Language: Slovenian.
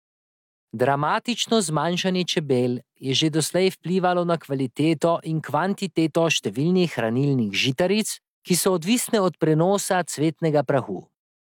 Dramatično zmanjšanje čebel je že doslej vplivalo na kvaliteto in kvantiteto številnih hranilnih žitaric, ki so odvisne od prenosa cvetnega prahu.